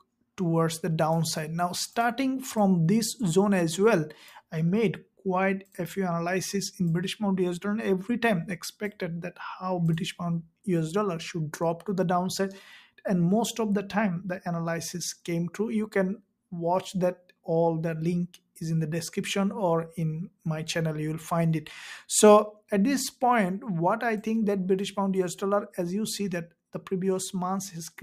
towards the downside now starting from this zone as well i made quite a few analysis in british pound us dollar every time expected that how british pound us dollar should drop to the downside and most of the time the analysis came true you can watch that all the link is in the description or in my channel you will find it so at this point what i think that british pound us dollar as you see that the previous months has